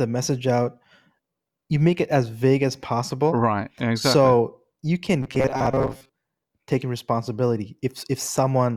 the message out, you make it as vague as possible. Right. Exactly. So you can get out of taking responsibility if if someone